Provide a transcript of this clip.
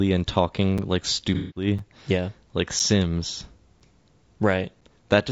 and talking like stupidly. Yeah. Like Sims. Right. That